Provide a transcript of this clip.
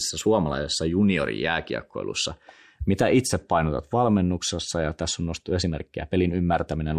suomalaisessa juniorijääkiekkoilussa. Mitä itse painotat valmennuksessa ja tässä on nostettu esimerkkejä pelin ymmärtäminen,